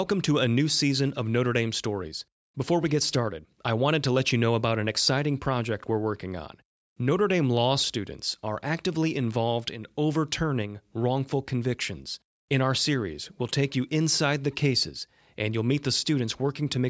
Welcome to a new season of Notre Dame Stories. Before we get started, I wanted to let you know about an exciting project we're working on. Notre Dame law students are actively involved in overturning wrongful convictions. In our series, we'll take you inside the cases and you'll meet the students working to make